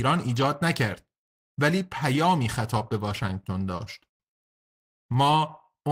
ایران ایجاد نکرد ولی پیامی خطاب به واشنگتن داشت. ما